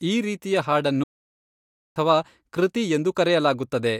ಈ ರೀತಿಯ ಹಾಡನ್ನು ಅಥವಾ ಕೃತಿ ಎಂದು ಕರೆಯಲಾಗುತ್ತದೆ.